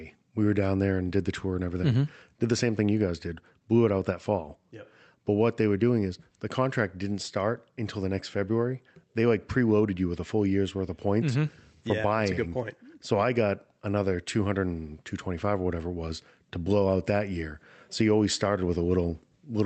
We were down there and did the tour and everything. Mm-hmm. Did the same thing you guys did. Blew it out that fall. Yep. But what they were doing is the contract didn't start until the next February. They like preloaded you with a full year's worth of points mm-hmm. for yeah, buying. That's a good point. So I got another 200 225 or whatever it was to blow out that year. So you always started with a little little